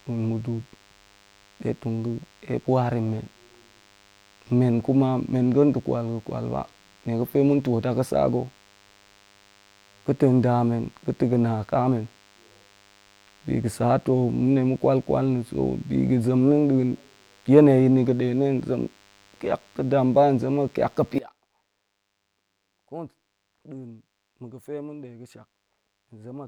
Nmutuut ɗe tong ga̱ epwaryinmen, men kuma, men ga̱n da̱ kwal ɓa ga ta̱ nda men, ga̱ta̱ ga̱ na ka meo. Bi ga̱ sa ta̱ ma̱n ɗe ɗong ma̱ kwal kwalyi yeneyi na̱ ga̱ de na̱ nda̱a̱n he zem a kiak ga̱ dam mɓa henzene a tiak ga̱ pia. Ko-nda̱n ma̱ ga̱ fe ma̱n de ga̱ shak. Hen zem a